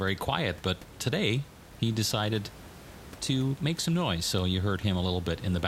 very quiet, but today he decided to make some noise. So you heard him a little bit in the